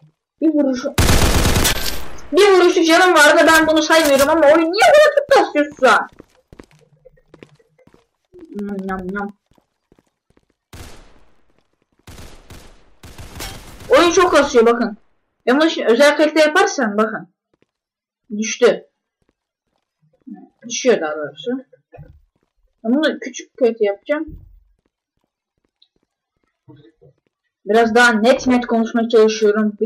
Bir vuruşu. Bir vuruşu canım vardı ben bunu saymıyorum ama oyun niye böyle tutasıyorsun sen? Nam nam. Oyun çok kasıyor bakın. Ben bunu özel kalite yaparsam bakın. Düştü. Düşüyor daha doğrusu. Ben bunu küçük kalite yapacağım. Biraz daha net net konuşmaya çalışıyorum. Bir